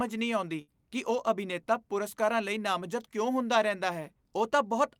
ਨਹੀਂ ਆਉਂਦੀ ਕਿ ਉਹ ਅਭਿਨੇਤਾ ਪੁਰਸਕਾਰਾਂ ਲਈ ਨਾਮਜ਼ਦ ਕਿਉਂ ਹੁੰਦਾ ਰਹਿੰਦਾ ਹੈ। ਉਹ ਤਾਂ ਬਹੁਤ